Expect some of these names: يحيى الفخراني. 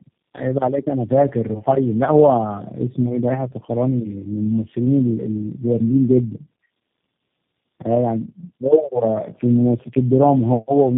عيب عليك انا فاكر رحيم لا هو اسمه ايه ده يحيى الفخراني من الممثلين ال- الجامدين جدا اه يعني هو في ممثل في الدراما هو ونور